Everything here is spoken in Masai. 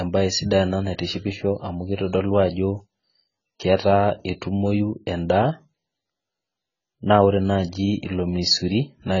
ebae sidai ena naitishipisho amu kitodolu ketaa etumoyu endaa, naa ore naji ilo mesuri, na